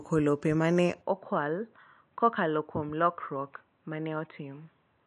duoko lope ma ne okwal kokalo kuom lokruok ma ne otim.